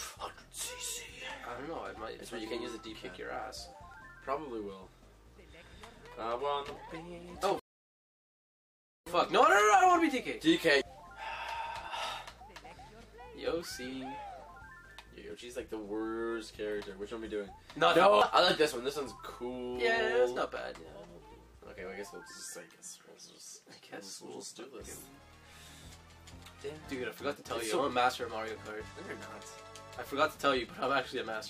100 cc. I don't know. It might. That's where you can use the pad. Kick your ass. Probably will. Uh, Oh fuck! No, no, no! I don't want to be DK. DK. Yoshi. Yoshi's like the worst character. Which one are we doing? No no. I like this one. This one's cool. Yeah, it's not bad. Yeah. Okay, well, I guess we'll just. I guess we'll just. I guess we'll, we'll just do this. Dude, I forgot to tell it's you, so I'm a master at Mario Kart. No, you're not. I forgot to tell you, but I'm actually a master.